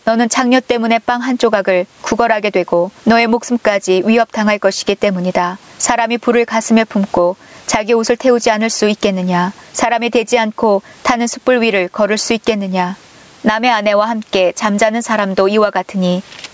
너는 장녀 때문에 빵 한 조각을 구걸하게 되고 너의 목숨까지 위협당할 것이기 때문이다. 사람이 불을 가슴에 품고 자기 옷을 태우지 않을 수 있겠느냐. 사람이 되지 않고 타는 숯불 위를 걸을 수 있겠느냐. 남의 아내와 함께 잠자는 사람도 이와 같으니